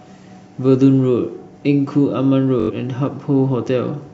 Verdun Road Engku Aman Road and Hup Hoe Hotel